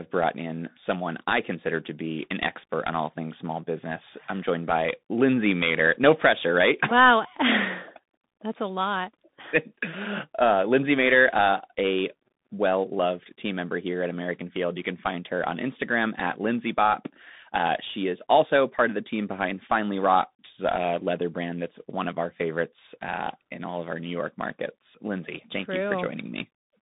have brought in someone I consider to be an expert on all things small business. I'm joined by Lindsay Mader. No pressure, right? Wow. That's a lot. uh, Lindsay Mader, uh, a well loved team member here at American Field. You can find her on Instagram at Lindsay Bop. Uh, she is also part of the team behind Finally Rock, a uh, leather brand that's one of our favorites uh, in all of our New York markets. Lindsay, it's thank true. you for joining me.